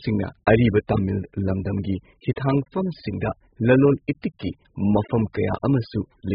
ꯑꯔꯤꯕ ꯇꯃꯤꯜ ꯂꯝꯗꯝꯒꯤ ꯍꯤꯊꯥꯡꯐꯝꯁꯤꯡꯗ ꯂꯂꯣꯜ ꯏꯇꯤꯛꯀꯤ ꯃꯐꯝ ꯀꯌꯥ ꯑꯃꯁꯨ